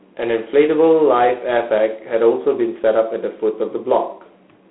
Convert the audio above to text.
an inflatable life air pack had also been set up at the food of the block